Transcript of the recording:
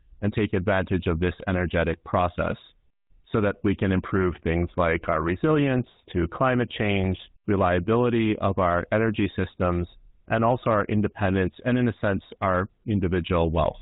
and take advantage of this energetic process so that we can improve things like our resilience to climate change, reliability of our energy systems, and also our independence and, in a sense, our individual wealth.